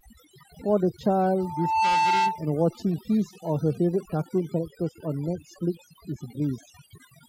for the child discovering and watching his or her favourite cartoon characters on Netflix is a breeze